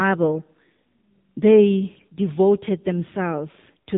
Bible? They devoted themselves to